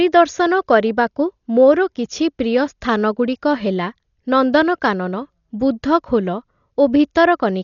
ପରିଦର୍ଶନ କରିବାକୁ ମୋର କିଛି ପ୍ରିୟ ସ୍ଥାନଗୁଡ଼ିକ ହେଲା ନନ୍ଦନକାନନ, ବୁଦ୍ଧଖୋଲ ଓ ଭିତରକନିକା